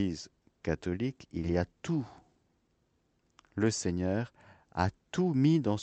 catholique il y a tout. Le Seigneur a tout mis dans